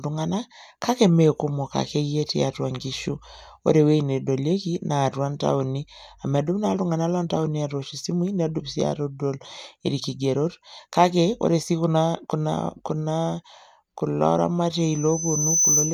iltunganak, kake mmee kumok akeyieyie tiatua nkishu. Ore ewueji nedolieki naa atua ntaoni amu edup naa iltunganak lontaoni atoosh isimui nedup sii atodol irkigerot . Kake osi kuna kuna kulo aratie loponu kulo